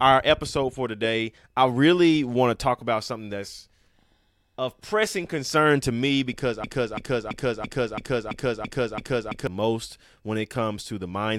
our episode for today, I really want to talk about something that's of pressing concern to me because I most when it comes to the mindset